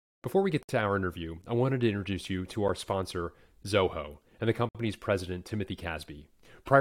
Before we get to our interview, I wanted to introduce you to our sponsor, Zoho and the company's president, Timothy Casby. Prior